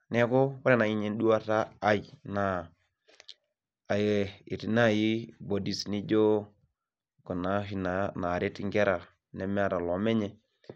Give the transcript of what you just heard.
neaku ore nai enduata aai etii nai bodies nijo kuna oshi naret nkera nemeeta loomenye